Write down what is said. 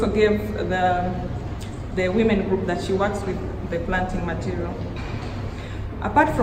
gave the, the women group that she works with the planting material. Apart